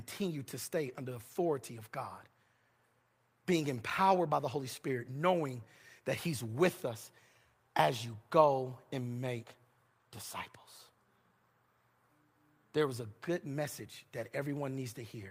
continue to stay under authority of God, being empowered by the Holy Spirit, knowing that He's with us as you go and make disciples. There was a good message that everyone needs to hear.